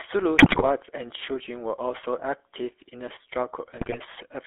Sisulu's wife and children were also active in the struggle against